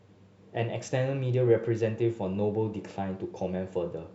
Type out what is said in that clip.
an external media representative for Noble declined to comment further